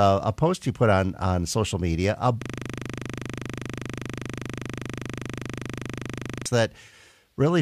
uh, a post you put on on social media about That really